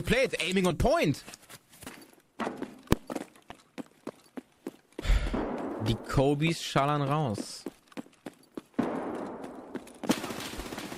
outplayed? Aiming on point. Die Kobis schallern raus.